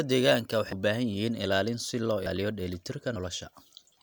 deegaanka waxay u baahan yihiin ilaalin si loo ilaaliyo dheelitirka nolosha.